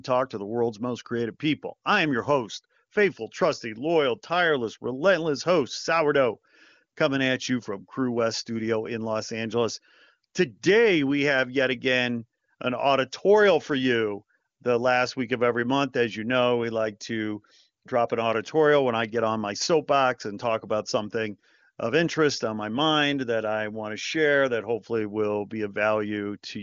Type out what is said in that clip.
talk to the world's most creative people. I am your host, faithful, trusty, loyal, tireless, relentless host, Sourdough, coming at you from Crewest Studio in Los Angeles. Today, we have yet again an auditorial for you. The last week of every month, as you know, we like to drop an auditorial when I get on my soapbox and talk about something of interest on my mind that I want to share that hopefully will be of value to